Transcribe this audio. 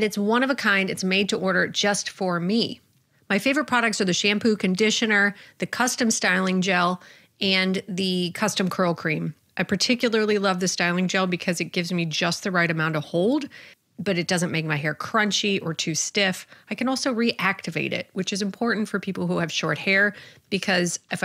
it's one of a kind. It's made to order just for me. My favorite products are the shampoo, conditioner, the custom styling gel, and the custom curl cream. I particularly love the styling gel because it gives me just the right amount of hold but it doesn't make my hair crunchy or too stiff. I can also reactivate it, which is important for people who have short hair because if